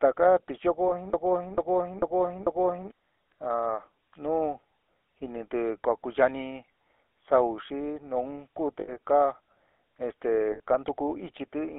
Taka tichokó jin a nu jíniti kua ku yani saú xi nuú kú ka esté kantuku íchiti